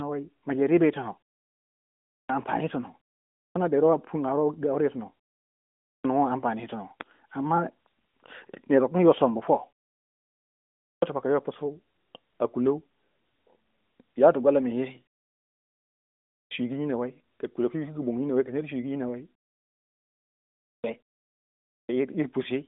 yitono wei ma je riba yitono ba wuna dero pun ba ar gauri yitono ningo ampani yitono, amma yo ner wu kangi yo sombu po tibak kayo psu a kulou ya tu gwalaman yo chwigu nyinou wei ka kulo kwi ku bongo nyine wei ce, yir pusi yei,